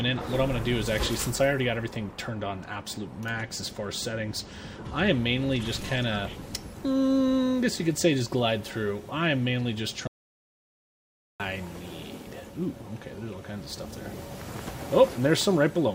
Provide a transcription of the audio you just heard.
in, what I'm going to do is actually, since I already got everything turned on absolute max as far as settings, I am mainly just kind of, mm, guess you could say just glide through. I am mainly just trying I need Ooh, okay, there's all kinds of stuff there. Oh, and there's some right below